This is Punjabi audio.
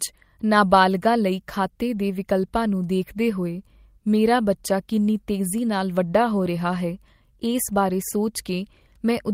ਨਾਬਾਲਗਾਂ ਲਈ ਖਾਤੇ ਦੇ ਵਿਕਲਪਾਂ ਨੂੰ ਦੇਖਦੇ ਹੋਏ ਮੇਰਾ ਬੱਚਾ ਕਿੰਨੀ ਤੇਜ਼ੀ ਨਾਲ ਵੱਡਾ ਹੋ ਰਿਹਾ ਹੈ, ਇਸ ਬਾਰੇ ਸੋਚ ਕੇ ਮੈਂ